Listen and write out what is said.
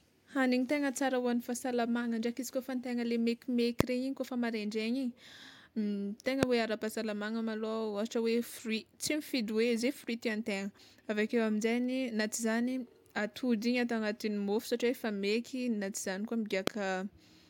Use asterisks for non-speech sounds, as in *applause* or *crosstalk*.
Hagniny tegna tsara hoan'ny fahasalamagna ndraiky izy kôfa antegna le mekimeky re igny kôfa maraindraigny igny, *hesitation* tegna hoe ara-pahasalamagna malôha ôhatra hoe fruit, tsy mifidy hoe ze fruit tiantegna, aveke aminjegny na tsy zany atody igny atao agnatin'ny mofo satria efa meky na zany koa migiaka